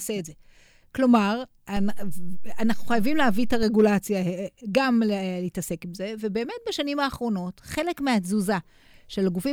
נעשה את זה. כלומר, אנחנו חייבים להביא את הרגולציה, אה, גם להתעסק עם זה, ובאמת בשנים האחרונות, חלק מהתזוזה של הגופים